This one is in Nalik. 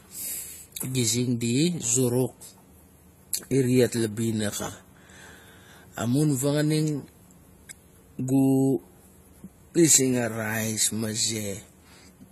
gizing di zuruk inat la bina. A mun vanganing. masing a rais ma ze.